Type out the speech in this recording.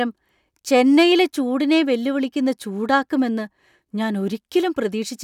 ചെന്നൈയിലെ ചൂടിനെ വെല്ലുവിളിക്കുന്ന ചൂടാക്കുമെന്നു ഞാൻ ഒരിക്കലും പ്രതീക്ഷിച്ചിരുന്നില്ല!